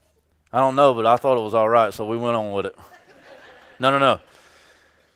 I don't know, but I thought it was all right, so we went on with it. No, no, no.